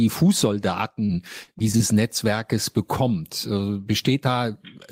Fußsoldaten dieses Netzwerkes bekommt. Äh, besteht da